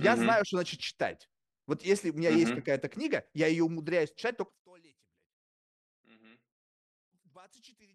Я mm-hmm. знаю, что значит читать. Вот если у меня mm-hmm. есть какая-то книга, я ее умудряюсь читать только в туалете, блядь. Mm-hmm. 24